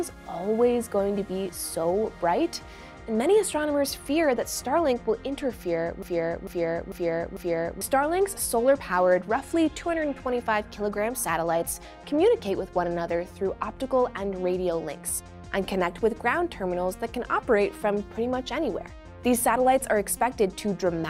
always going to be so bright? and many astronomers fear that Starlink will interfere with Starlink's solar-powered, roughly 225 kilogram satellites communicate with one another through optical and radio links, and connect with ground terminals that can operate from pretty much anywhere. These satellites are expected to